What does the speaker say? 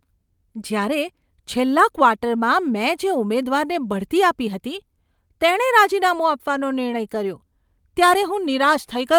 જ્યારે છેલ્લા ક્વાર્ટરમાં મેં જે ઉમેદવારને બઢતી આપી હતી તેણે રાજીનામું આપવાનો નિર્ણય કર્યો ત્યારે હું નિરાશ થઈ